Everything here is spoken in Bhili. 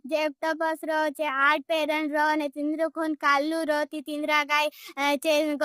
जेक तपस रो। चे आठ पेड़न रो। ने तिन्द्र कुण कालू रो, ती तिंद्रा काई चेद में